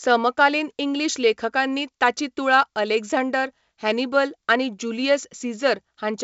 समकालीन इंग्लीश लेखकांनी ताची तुळा अलेक्झांडर, हॅनिबल आनी ज्युलियस सीझर